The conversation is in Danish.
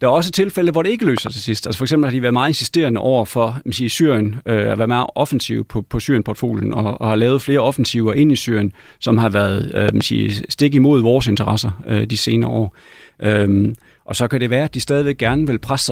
der er også tilfælde, hvor det ikke løser sig til sidst. Altså for eksempel har de været meget insisterende over for man siger, Syrien, øh, at være meget offensiv på, på Syrien-portfolien, og, og har lavet flere offensiver ind i Syrien, som har været øh, man siger, stik imod vores interesser øh, de senere år. Øh, og så kan det være, at de stadigvæk gerne vil presse sig